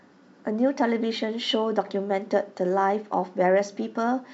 a new television show documented the lives of various people